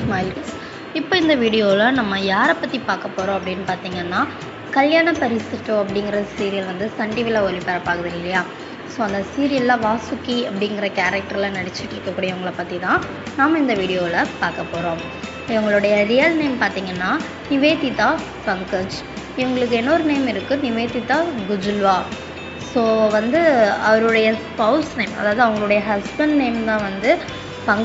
smiles இப்போ இந்த வீடியோவில் நம்ம யாரை பற்றி பார்க்க போகிறோம் அப்படின்னு பார்த்தீங்கன்னா கல்யாண பரிசுட்டோ அப்படிங்கிற சீரியல் வந்து சன் டிவியில் ஒளிபரப்பாகுது இல்லையா ஸோ அந்த சீரியலில் வாசுகி அப்படிங்கிற கேரக்டரில் நடிச்சிட்டு இருக்கக்கூடியவங்களை பற்றி தான் நாம் இந்த வீடியோவில் பார்க்க போகிறோம் இவங்களுடைய ரியல் நேம் பார்த்தீங்கன்னா நிவேதிதா பங்கஜ் இவங்களுக்கு இன்னொரு நேம் இருக்குது நிவேதிதா குஜுல்வா ஸோ வந்து அவருடைய ஸ்பவுஸ் நேம் அதாவது அவங்களுடைய ஹஸ்பண்ட் நேம் தான் வந்து